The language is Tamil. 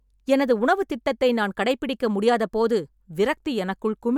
எனது உணவுத் திட்டத்தை நான் கடைப்பிடிக்க முடியாதபோது விரக்தி எனக்குள்